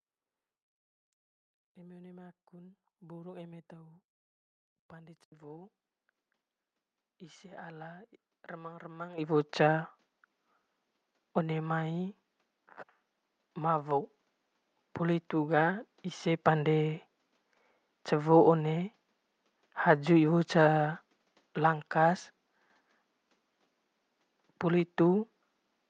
Eme one mai akun eme tau pande cewo ise ala remang one mai mawo poli hitu ga ise pande cewo one haju iwo ca langkas poli hitu